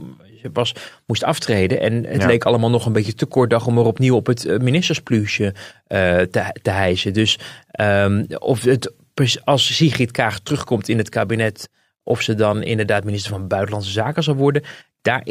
ze was, moest aftreden. En het leek allemaal nog een beetje te kort dag om er opnieuw op het eh, ministerspluusje eh, te, te hijsen. Dus ehm, of het, als Sigrid Kaag terugkomt in het kabinet, of ze dan inderdaad minister van Buitenlandse Zaken zal worden. Daar